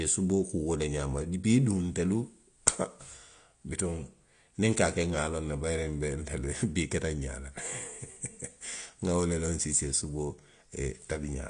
suboo kuu wo le ňaama. bii duŋ ntelu. aha, bituŋ. niŋ nka a ke, nŋa loŋ ne bayiri nbe, ntelu, bii keta nňaa la le nŋa wo le loŋ siisee suboo ee tabiňaa